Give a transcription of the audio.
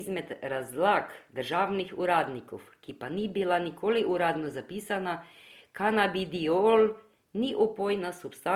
izmed razlag državnih uradnikov, ki pa ni bila nikoli uradno zapisana, kanabidiol ni opojna substanca,